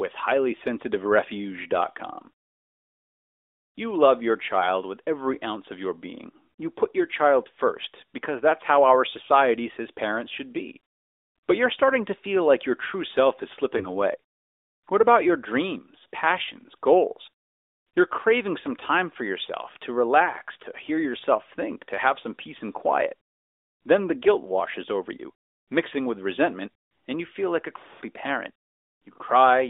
with highlysensitiverefuge.com. You love your child with every ounce of your being. You put your child first because that's how our society says parents should be. But you're starting to feel like your true self is slipping away. What about your dreams, passions, goals? You're craving some time for yourself to relax, to hear yourself think, to have some peace and quiet. Then the guilt washes over you, mixing with resentment, and you feel like a crappy parent. You cry,